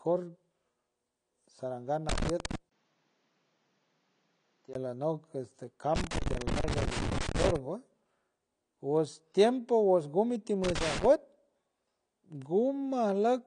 ikor sarangan najiet tiel anok este campo tiel anok agricultor guej wesh tiempo wesh gumi timosh ajuet guma ajlock